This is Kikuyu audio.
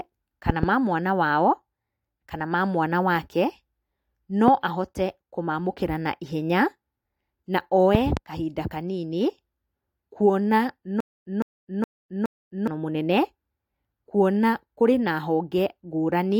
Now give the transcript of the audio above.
kana ma mwana wao, kana ma mwana wake, no ahote kũmamũkĩra na ihenya, na oe kahinda kanini. Kuona no mũnene, kuona kũrĩ na honge ngũrani